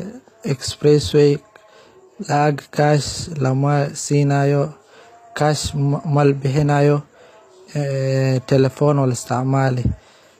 waxay si weyn ugu fududaatay dad badan sababo la xiriira adeegyada bangiyada moobilka, taasoo keeneysa in qof walba, xitaa meel fog ka jooga xarumaha